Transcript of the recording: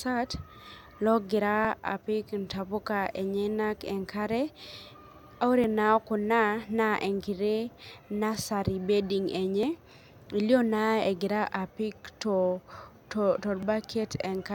logira apik intapuka enyanak enkare, ore naa kuna naa enkiti nursary bedding enye, elio egira apik tolbaket enkare